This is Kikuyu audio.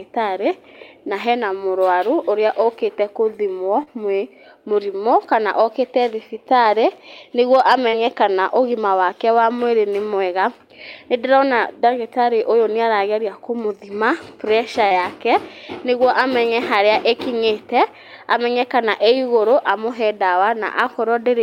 ngadĩtarĩ na hena mũrwaru ũrĩa ũkĩte gũthimwo nĩ mũrimũ kana okĩte thibitarĩ nĩguo amenye kana ũgima wake wa mwĩrĩ nĩ mwega, nĩ ndĩrona ndagĩtarĩ ũyũ nĩ arageria kũmũthima pressure yake nĩguo amenye harĩa ĩkinyĩte amenye kana ĩ igũrũ amuhe ndawa na akorwo ndĩrĩ